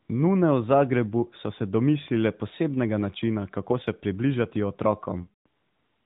Nune v Zagrebu so se domislile posebnega načina, kako se približati otrokom.